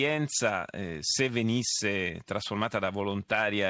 esperienza, eh, se venisse trasformata da volontaria